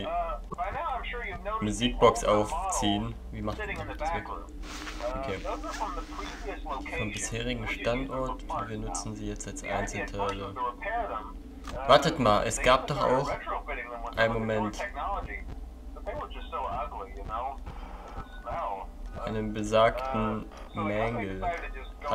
uh, Musikbox aufziehen. Wie macht man das weg? Okay. Vom bisherigen Standort, wir nutzen sie jetzt als Einzelteile. Wartet mal, es gab doch auch... Einen Moment. Einen besagten Mangle.